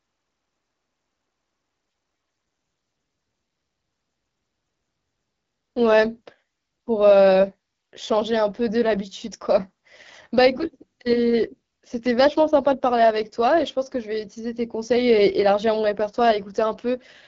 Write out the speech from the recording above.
Ouais, pour euh, changer un peu de l'habitude, quoi. Bah écoute, c'était c'était vachement sympa de parler avec toi et je pense que je vais utiliser tes conseils et élargir mon répertoire et écouter un peu